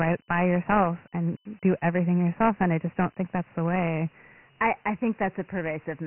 write by yourself and do everything yourself. And I just don't think that's the way. I, I think that's a pervasive